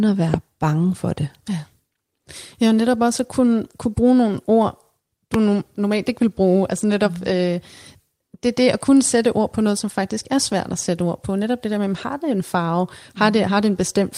at være bange for det. Ja. Jeg har netop også kunne, kunne bruge nogle ord, du normalt ikke vil bruge. Altså netop, mm. øh, det er det at kunne sætte ord på noget, som faktisk er svært at sætte ord på. Netop det der med, har det en farve? Har det, mm. har det en bestemt